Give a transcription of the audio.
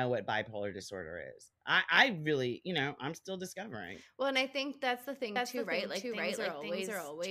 what bipolar disorder is. I, I really, you know, I'm still discovering. Well, and I think that's the thing too, right? Like things are always